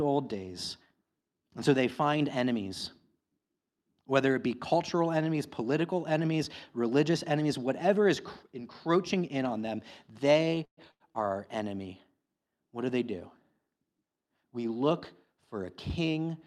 old days. And so they find enemies, whether it be cultural enemies, political enemies, religious enemies, whatever is encroaching in on them, they are our enemy. What do they do? We look for a king